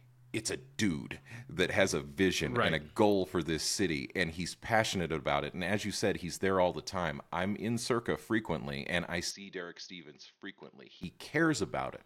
it's a dude that has a vision right. and a goal for this city and he's passionate about it and as you said he's there all the time i'm in circa frequently and i see derek stevens frequently he cares about it